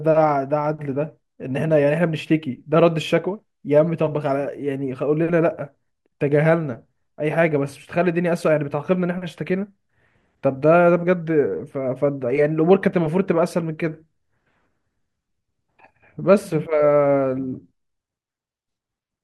ده ده عدل ده ان احنا يعني احنا بنشتكي ده رد الشكوى يا عم طبق على يعني قول لنا لا تجاهلنا اي حاجه بس مش تخلي الدنيا اسوء يعني بتعاقبنا ان احنا اشتكينا طب ده ده بجد ف, ف يعني الامور كانت المفروض تبقى اسهل من كده بس ف